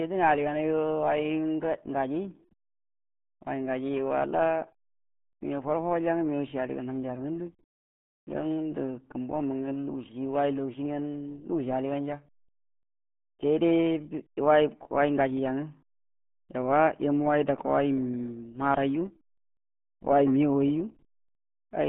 dənay aliganal gə way gaji, way gajiyu go halla məgaw fəbal fabal mangə məgawshi hənja rə gəndə, yuo ngundə kumbuə lugu way laushi gyen aliganja, saide, way ngaji yangə yəmuway yədakau way nahau ayrə, way mhə arrə